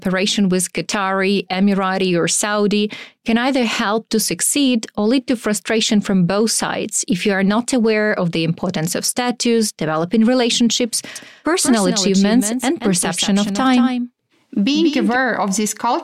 cooperation with Qatari, Emirati, or Saudi can either help to succeed or lead to frustration from both sides if you are not aware of the importance of status, developing relationships, personal achievements, and perception of time. Being aware of these cultural